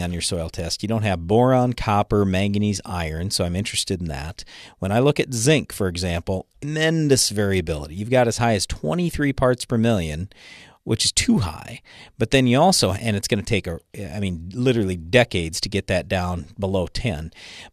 on your soil test. You don't have boron, copper, manganese, iron, so I'm interested in that. When I look at zinc, for example, tremendous variability. You've got as high as 23 parts per million, which is too high. But then you also, and it's going to take, a, I mean, literally decades to get that down below 10.